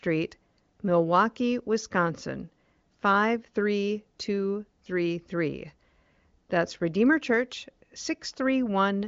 Street, Milwaukee, Wisconsin 53233. That's Redeemer Church, 631